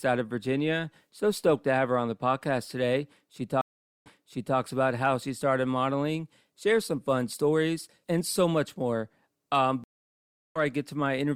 out of Virginia. So stoked to have her on the podcast today. She talks about how she started modeling, shares some fun stories, and so much more. Um, but I get to my interview